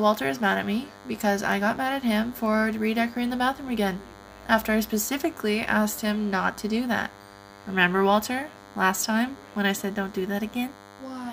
Walter is mad at me because I got mad at him for redecorating the bathroom again after I specifically asked him not to do that. Remember, Walter, last time when I said don't do that again? Why?